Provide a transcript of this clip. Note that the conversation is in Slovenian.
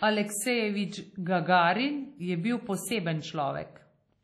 Aleksejevič Gagarin je bil poseben človek.